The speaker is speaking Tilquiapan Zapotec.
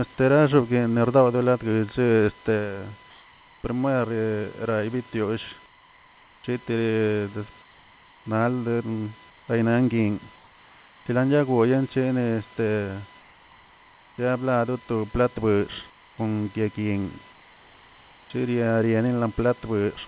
Estare robguienia robguelaguedchiaꞌ che este primare raybitush chitiri, nalden raynanguin chalanchangoyache este sea bladoto plat buex, kon yegyinꞌ chiriarenin loplatbex